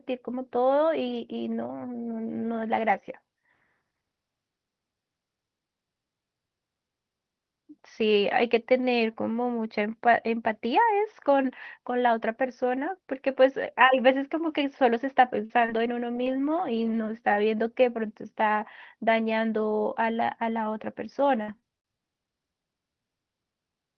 como todo y, y no, no, no es la gracia. Sí, hay que tener como mucha empa- empatía es con, con la otra persona, porque pues eh, hay veces como que solo se está pensando en uno mismo y no está viendo que pronto está dañando a la, a la otra persona.